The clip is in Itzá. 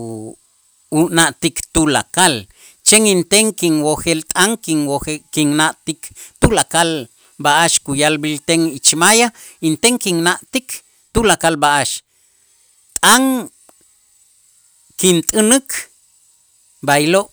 una'tik tulakal chen inten kinwojel t'an kinwojel kinna'tik tulakal b'a'ax kuya'lb'älten ich maya, inten kinna'tik tulakal b'a'ax, t'an kint'änäk b'aylo'